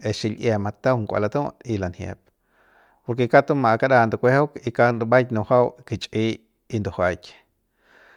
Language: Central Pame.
es xil'ie mataung kua latut y lanjiep porke kauk tuma'a kara ndukuejeuk y kauk ndubauk nujuau kichꞌiꞌ ndujuaik